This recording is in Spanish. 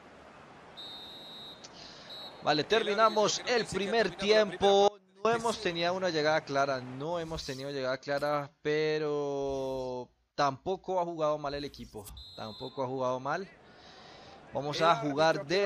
Vale, terminamos el primer tiempo. hemos tenido una llegada clara. No hemos tenido llegada clara, pero tampoco ha jugado mal el equipo. Tampoco ha jugado mal. Vamos a jugar de